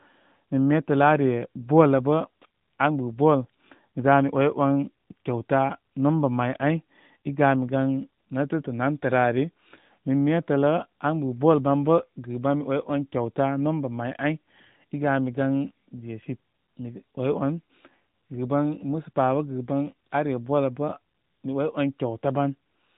Min metələ aa re ball lə bə. Agbɨ ball, mi za mi ‘way ‘wan kyauta nomba may áy, i gami gan nétətə nantərə ari. Min metələ, an gbɨ ball ban bə gɨban mi way ‘wan kyauta nomba may áy. I gamigan jesey, mi ‘wayewan gɨban muspa bə gɨban, aa re ball lə bə, mi ‘way ‘wan kyauta ban.